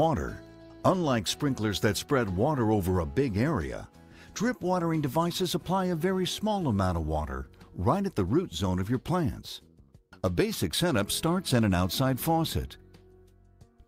water. Unlike sprinklers that spread water over a big area, drip watering devices apply a very small amount of water right at the root zone of your plants. A basic setup starts at an outside faucet,